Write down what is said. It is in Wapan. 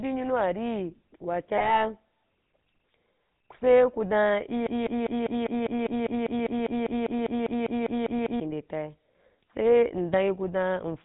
nyunua ri wa kyan ya sai ku dam i nde tai sai ndan yi ku dam